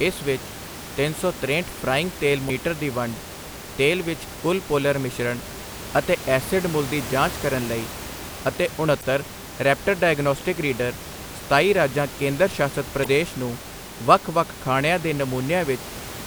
ਇਸ ਵਿੱਚ ਤਿੰਨ ਸੌ ਤਰੇਹਠ ਫ੍ਰਾਈਇੰਗ ਤੇਲ ਮੋਨੀਟਰ ਦੀ ਵੰਡ, ਤੇਲ ਵਿੱਚ ਕੁੱਲ ਪੋਲਰ ਮਿਸ਼ਰਣ ਅਤੇ ਐਸਿਡ ਮੁੱਲ ਦੀ ਜਾਂਚ ਕਰਨ ਲਈ ਅਤੇ ਉਣੱਤਰ ਰੈਪਟਰ ਡਾਇਗਨੋਸਟਿਕ ਰੀਡਰ, ਸਤਾਈ ਰਾਜਾਂ ਕੇਂਦਰ ਸ਼ਾਸਤ ਪ੍ਰਦੇਸ਼ ਨੂੰ ਵੱਖ ਵੱਖ ਖਾਣਿਆਂ ਦੇ ਨਮੂਨਿਆਂ ਵਿੱਚ